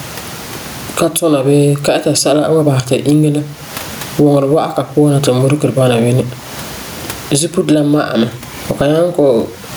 ka tuna bee ita sɛla n wan basɛ ti inŋa la wuŋerɛ wa'am ka puan na ti muregere bɔna bini zuputo la ma'ɛ mɛ. Fu kan nyaŋɛ kɔ'ɔm